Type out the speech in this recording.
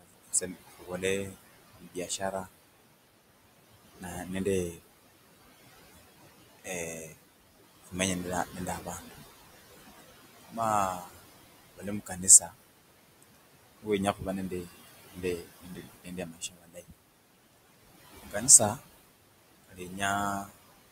khuse khuvole mubiashara na nende khumenye nende nende avandu kama khuvole mukanisa niwinya khuva nende nende nende nende amaisha malayi, mukai olenya